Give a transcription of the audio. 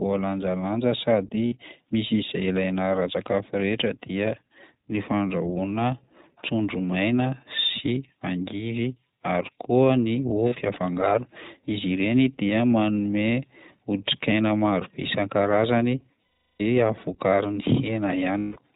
voalanjalanja sady misy izay ilaina ara-tsakafo rehetra dia ny fandrahoana trondo maina sy angivy ary koa ny ovy afangaro, izy ireny dia manome otrikaina marobe isan-karazany izay a- vokarin'ny hena ihany.